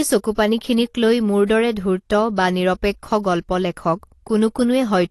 চকুপানীখিনিক লৈ মোৰ দৰে ধূৰ্ত বা নিৰপেক্ষ গল্প লেখক কোনো কোনোৱে হয়তো